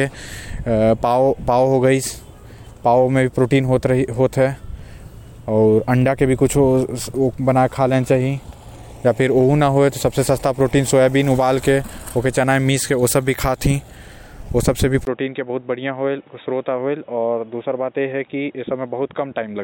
हो गाइस साथ म लाइका मन मैगी बना थे।